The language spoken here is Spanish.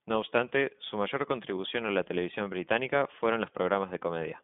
No obstante, su mayor contribución a la televisión británica fueron los programas de comedia.